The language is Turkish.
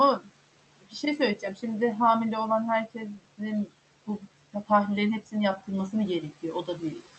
ama bir şey söyleyeceğim. Şimdi hamile olan herkesin bu ta- tahlillerin hepsini yaptırması mı gerekiyor? O da bir soru